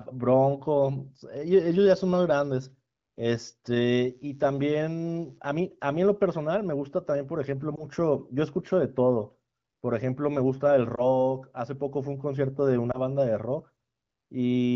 Bronco. Ellos, ellos ya son más grandes. Este, y también a mí, a mí en lo personal me gusta también, por ejemplo, mucho, yo escucho de todo. Por ejemplo, me gusta el rock. Hace poco fue un concierto de una banda de rock. Y